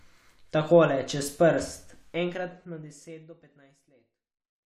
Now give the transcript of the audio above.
Takole, čez prst, enkrat na deset do petnajst let.